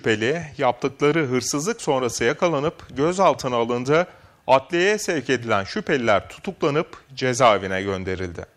şüpheli yaptıkları hırsızlık sonrası yakalanıp gözaltına alındı. Adliyeye sevk edilen şüpheliler tutuklanıp cezaevine gönderildi.